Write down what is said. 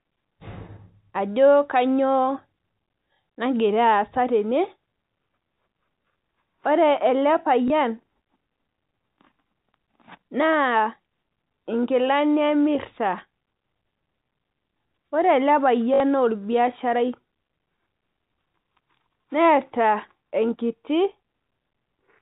ajo kanyioo nagira asa tene, ore ele payian naa inkilani emirita, ore ele payian naa olbiasharai. neeta